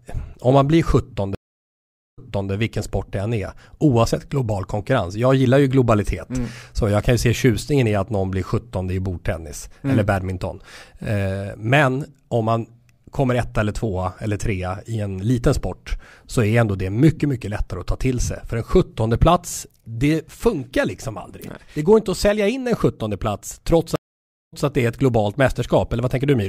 om man blir 17, vilken sport det än är, oavsett global konkurrens, jag gillar ju globalitet, mm. så jag kan ju se tjusningen i att någon blir 17 i bordtennis mm. eller badminton. Eh, men om man kommer etta eller tvåa eller trea i en liten sport så är ändå det mycket, mycket lättare att ta till sig. För en 17 plats, det funkar liksom aldrig. Nej. Det går inte att sälja in en 17 plats trots att det är ett globalt mästerskap. Eller vad tänker du Miro?